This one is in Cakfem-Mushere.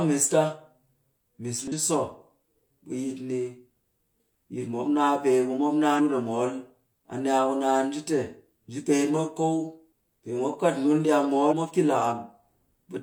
mis ta, mis ni nji so, ɓe yit ni, yit mop naa pee, ɓe mop naa ndun a mool. A ni a ku naan nji te, nji peet mop kow. Pee mop kat ndun ɗi a mool, nop ki lakam. Ɓe